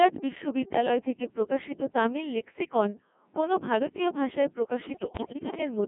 বিশ্ববিদ্যালয় থেকে প্রকাশিত তামিল লেক্সিকন, কোনও ভারতীয় ভাষায় প্রকাশিত অভিধানের